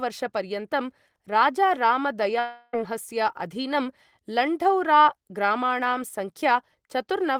तमवर्षपर्यन्तं राजारामदयालसिंहस्य अधीनं लण्ढौराग्रामाणां सङ्ख्या